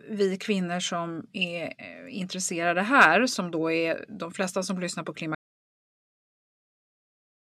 vi kvinnor som är eh, intresserade här, som då är de flesta som lyssnar på Klimakteriepodden